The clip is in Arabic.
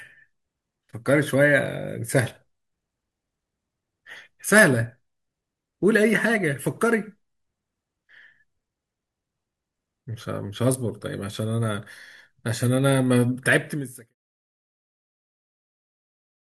فكري شوية آه، سهلة سهلة قول أي حاجة فكري مش ه- مش هصبر طيب عشان أنا عشان أنا ما تعبت من الذكاء ما أنت قلتي